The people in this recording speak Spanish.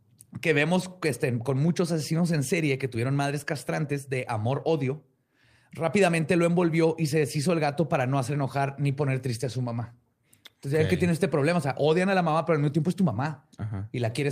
que vemos este, con muchos asesinos en serie que tuvieron madres castrantes de amor-odio, rápidamente lo envolvió y se deshizo el gato para no hacer enojar ni poner triste a su mamá. Entonces ya que tiene este problema, o sea, odian a la mamá, pero al mismo tiempo es tu mamá y la quieres